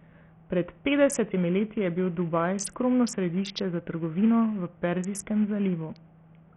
Pred petdesetimi leti je bil Dubaj skromno središče za trgovino v Perzijskem zalivu.